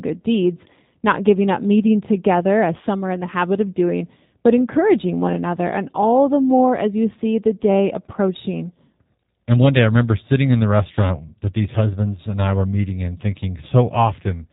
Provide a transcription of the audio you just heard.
good deeds, not giving up meeting together as some are in the habit of doing." but encouraging one another, and all the more as you see the day approaching. And one day I remember sitting in the restaurant that these husbands and I were meeting in, thinking so often